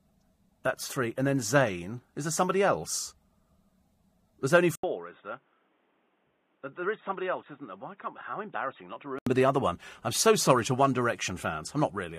That's three. And then Zayn. Is there somebody else? There's only four, is there? There is somebody else, isn't there? Why can't? How embarrassing not to remember the other one. I'm so sorry to One Direction fans. I'm not really.